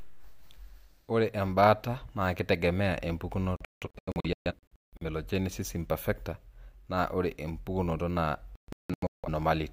Ore embaata na kitegemea empukunoto emoyian emelogenesis imperfecta na ore empukunoto e enamel abnormality.